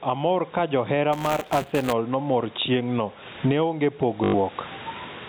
Amor ka johera mar Arsenal nomor chieng'no, neonge pogruok.